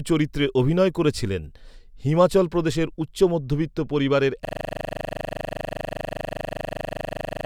চরিত্রে অভিনয় করেছিলেন, হিমাচল প্রদেশের উচ্চ মধ্যবিত্ত পরিবারের